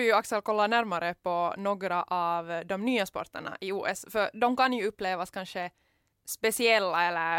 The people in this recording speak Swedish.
ju Axel kolla närmare på några av de nya sporterna i OS, för de kan ju upplevas kanske speciella eller